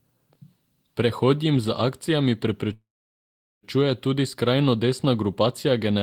Prehod jim z akcijami preprečuje tudi skrajno desna grupacija